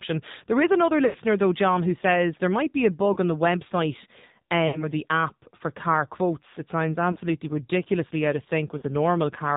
option. There is another another listener, though, John, who says there might be a bug on the website um, or the app for car quotes. It sounds absolutely ridiculously out of sync with the normal car